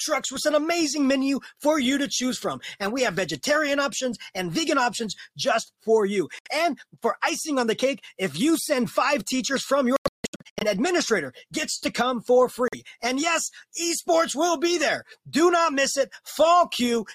trucks with an amazing menu for you to choose from. And we have vegetarian options and vegan options just for you. And for icing on the cake, if you send five teachers from your district, an administrator gets to come for free. And yes, esports will be there. Do not miss it. Fall CUE